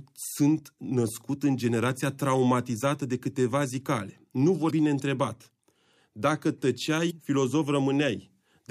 sunt născut în generația traumatizată de câteva zicale. Nu vorbi neîntrebat. Dacă tăceai, filozof rămâneai.